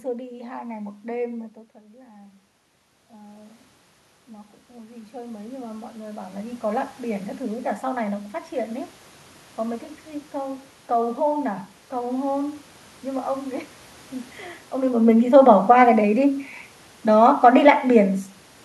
xưa đi hai ngày một đêm tôi thấy là ờ, nó cũng không có gì chơi mấy nhưng mà mọi người bảo là đi có lặn biển các thứ cả sau này nó cũng phát triển đấy có mấy cái gì cầu cầu hôn à cầu hôn nhưng mà ông đi ông đi một mình thì thôi bỏ qua cái đấy đi đó có đi lặn biển